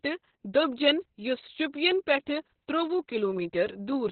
دۄبۍجٮ۪ن یُس شُپین پٮ۪ٹھ تروٚوُہ کلو میٹر دور